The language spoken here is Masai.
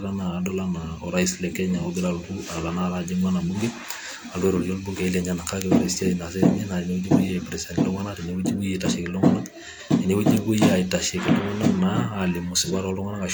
kata naa adol enaa orais le kenya ogira alotu tenakata ajing'u ena bunge alotu arorie ilbungei lenyenak. kake ore esiai naasitae tena naa tenewueji epuoi ai represent iltung'anak, tenewueji aitasheiki iltung'anak, tenewueji aitasheiki iltung'anak naa alimu sipat oltung'anak, ashu